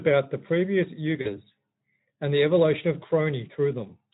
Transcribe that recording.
about the previous yugas and the evolution of Kroni through them.